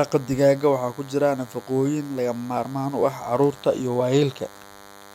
Maraqa digaaga waxaa ku jira nafaqooyin lagama maarmaan u ah carruurta iyo waayeelka.